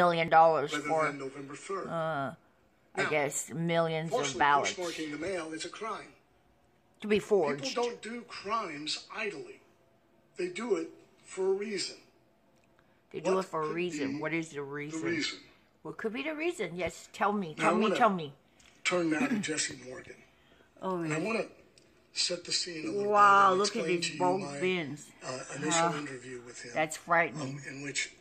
dollars for. November 3rd. Now, I guess millions of ballots. Postmarking the mail is a crime. To be forged. People don't do crimes idly. They do it for a reason. They do what it for a reason. What is the reason? The reason. What could be the reason? Yes, tell me. Tell now, me. Tell me. Turn now to Jesse Morgan. Oh, really? And I want to set the scene a little wow, bit. Wow, look at these bold bins. Uh, initial uh, interview with him. That's frightening. Um, in which